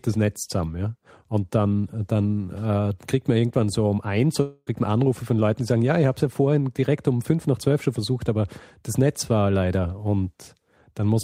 das Netz zusammen. Ja? Und dann, dann äh, kriegt man irgendwann so um eins kriegt man Anrufe von Leuten, die sagen, ja, ich habe es ja vorhin direkt um fünf nach zwölf schon versucht, aber das Netz war leider. Und dann muss